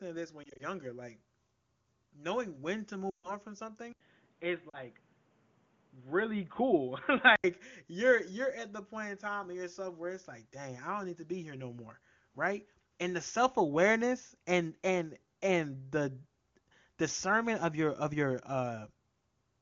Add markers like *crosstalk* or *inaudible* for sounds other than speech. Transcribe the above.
to this when you're younger, like knowing when to move on from something is like really cool. *laughs* like you're you're at the point in time in yourself where it's like, dang, I don't need to be here no more, right? and the self awareness and and and the discernment of your of your uh